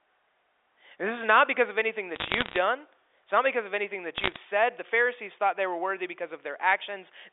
And this is not because of anything that you've done. It's not because of anything that you've said. The Pharisees thought they were worthy because of their actions,